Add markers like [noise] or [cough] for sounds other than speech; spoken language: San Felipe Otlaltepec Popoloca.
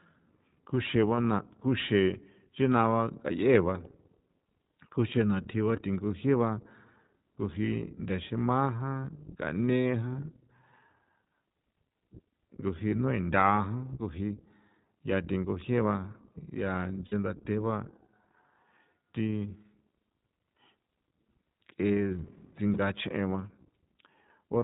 Kuxeguaba na kuxe nche nua kayieba kuxen tsji ba thingo ka ba kuji ntha xema jma kañeja [hesitation] thi nue ntha já'an ncha thinguje ba ncha tenthate ba thi ke nchia gache ba